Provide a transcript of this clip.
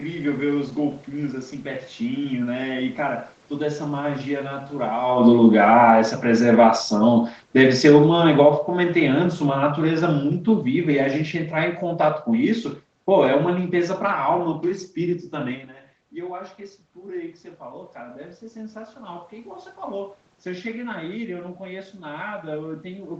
incrível ver os golfinhos assim pertinho, né? E, cara, toda essa magia natural do lugar, essa preservação. Deve ser uma, igual eu comentei antes, uma natureza muito viva. E a gente entrar em contato com isso, pô, é uma limpeza para a alma, para o espírito também, né? E eu acho que esse tour aí que você falou, cara, deve ser sensacional. Porque, igual você falou, se eu cheguei na ilha, eu não conheço nada, eu tenho, eu quero